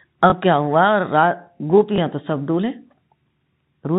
अब क्या हुआ और रा गोपियाँ तो सब डोले